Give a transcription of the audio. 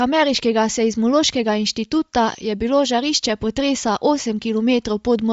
ameriškega seizmološkega inštituta je bilo žarišče potresa osem kilometrov pod